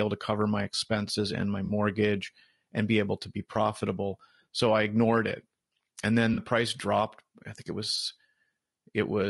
able to cover my expenses and my mortgage and be able to be profitable. So I ignored it. And then price dropped. I think it was, it